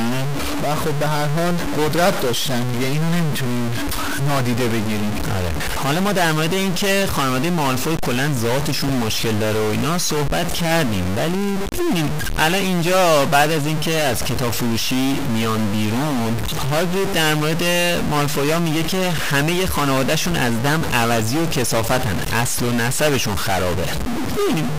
و خب به هر حال قدرت داشتن دیگه اینو نمیتونیم نادیده بگیریم آره حالا ما در مورد اینکه خانواده مالفوی کلا ذاتشون مشکل داره و اینا صحبت کردیم ولی ببینین الان اینجا بعد از اینکه از کتاب فروشی میان بیرون هاگرید در مورد مالفویا میگه که همه خانوادهشون از دم عوضی و کسافتن اصل و نسبشون خرابه ببینید